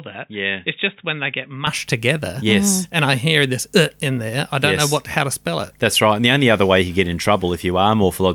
that. Yeah. It's just when they get mushed together. Yes. Mm. And I hear this uh, in there, I don't yes. know what how to spell it. That's right. And the only other way you get in trouble if you are morphologically